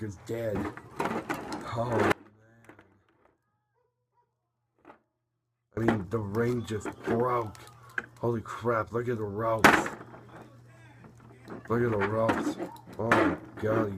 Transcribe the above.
dead. Oh, mean, the ring just broke. Holy crap, look at the ropes. Look at the ropes. Oh, my God, he